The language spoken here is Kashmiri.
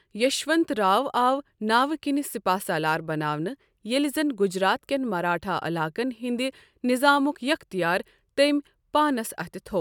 یشونت راؤ آو ناوِ كِنۍ سِپاہ سالار بناونہٕ ، ییٚلہِ زن گجرات كٮ۪ن مراٹھا علاقن ہندِ نِظامُک یختِیار تٔمۍ پانس اتھ تھوو۔